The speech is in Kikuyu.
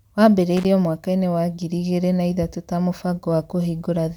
Wambĩrĩirio mwaka-inĩ wa 2003 ta mũbango wa kũhingũra